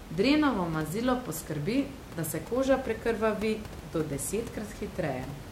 Drenovo mazilo poskrbi, da se koža prekrvavi do desetkrat hitreje.